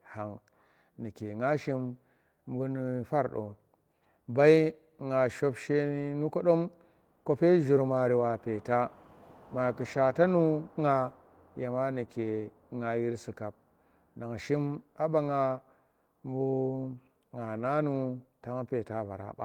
khang nuke nga shim buu nu far do bai nga shop shanu kodom kope jhurmari wa peeta ma ku shotanu nga yema nuke nga yir si kap nang shim aapanga buke nga nanu tang peeta vara